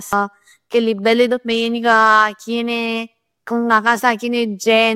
passava chell belle domeniche chien, cu 'na casa chien 'e